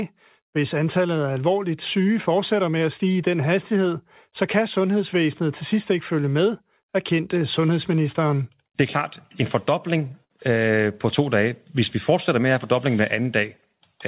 Hvis antallet af alvorligt syge fortsætter med at stige i den hastighed, så kan sundhedsvæsenet til sidst ikke følge med, erkendte sundhedsministeren. Det er klart, en fordobling øh, på to dage, hvis vi fortsætter med at have fordobling hver anden dag,